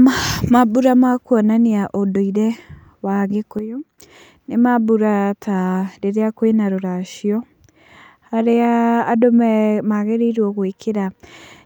Mambura ma kũonania ũndũire wa Gĩkũyũ nĩ mambura ta rĩrĩa kũĩna rũracio, harĩa andũ magĩrĩirwo gũĩkĩra